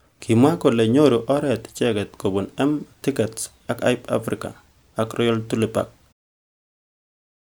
Kimw kole nyoru oret icheket kobun M tickects ak Hype africa ak Royal tulipak Carnivore.